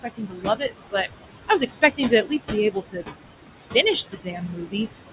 expecting to love it, but I was expecting to at least be able to finish the damn movie. So the